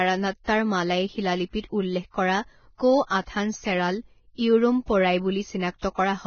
আৰানাত্তাৰ মালাই শিলালিপিত উল্লেখ কৰা কো আথান চেৰাল ইৰুম্পোৰাই বুলি চিনাক্ত কৰা